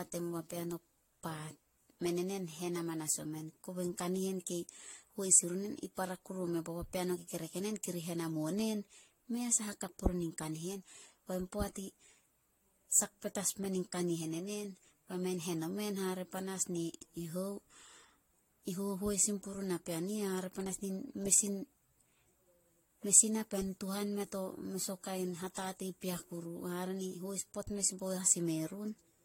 temu papean o paat. Men enen hen amanas omen. Kobei kanihen kei hois irun i para kuru meh, bao papean o kekerek enen kiri hen hamuo nen, mei asah hakap purun in kanihen. Poat i sak petas pumen in kanihen enen, bai men hen omen, hare panas ni hou? I hohois sin purun napean i ih, hare panas in mes in- mes in napean tuhan mea to mes o kain hatatei pea kuru. Hare ni hois pot bo as ime run.